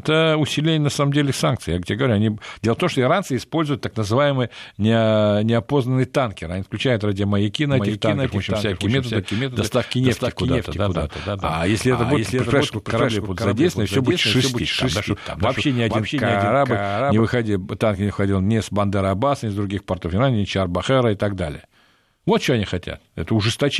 это усиление, на самом деле, санкций. Я тебе говорю, они... дело в том, что иранцы используют так называемый неопознанный танкер. Они включают радиомаяки на этих танкерах, в общем, всякие методы доставки нефти куда-то. Да, там. А если это будет, представляешь, сколько кораблей будут задействованы, все будет шерстить там. Да, чтобы вообще ни один корабль не выходил, танк не выходил ни с Бандера Аббаса, ни с других портов Ирана, ни Чарбахера и так далее. Вот что они хотят. Это ужесточение,